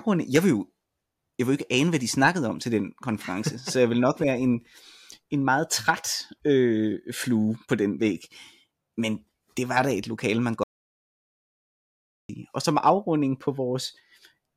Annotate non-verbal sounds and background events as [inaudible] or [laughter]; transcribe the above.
abrunde, jeg vil jo jeg vil ikke ane, hvad de snakkede om til den konference, [laughs] så jeg vil nok være en, en meget træt øh, flue på den væg. Men det var da et lokale, man godt sige. Og som afrunding på vores